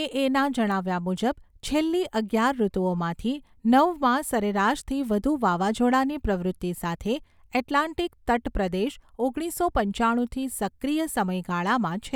જણાવ્યા મુજબ, છેલ્લી અગિયાર ઋતુઓમાંથી નવમાં સરેરાશથી વધુ વાવાઝોડાની પ્રવૃત્તિ સાથે, એટલાન્ટિક તટપ્રદેશ ઓગણીસો પંચાણુંથી સક્રિય સમયગાળામાં છે.